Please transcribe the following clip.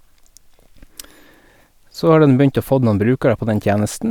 Så har den begynt å fått noen brukere på den tjenesten.